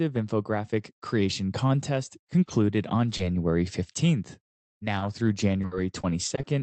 Infographic Creation Contest concluded on January 15th. Now through January 22nd,